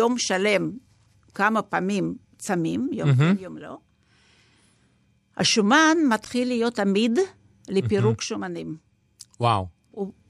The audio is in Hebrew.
שלם כמה פעמים צמים, יום mm-hmm. כן, יום לא, השומן מתחיל להיות עמיד לפירוק mm-hmm. שומנים. וואו. הוא,